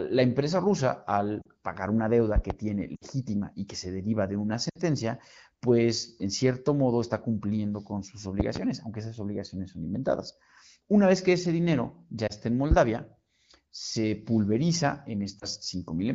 la empresa rusa al pagar una deuda que tiene legítima y que se deriva de una sentencia, pues en cierto modo está cumpliendo con sus obligaciones, aunque esas obligaciones son inventadas. Una vez que ese dinero ya está en Moldavia, se pulveriza en estas 5.000